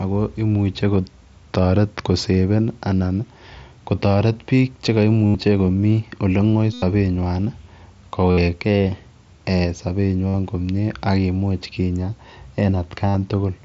akomuche kotaret koseven anan kotaret bik chikaimuche Mie olengoi Sabet nywan kowek gei Sabet nywan komie AK imuch kinya en atkan tugul